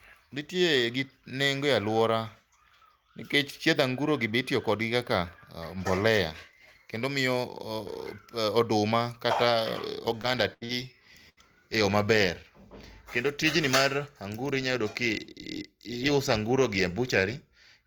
nitie gi nengo e alwora nikech chiedh angurogi be itiyo kodgi kaka mbolea kendo miyo oduma kata oganda ti e yo maber. Kendo tijni mar anguro inya yudo kiuso angurogi e butchery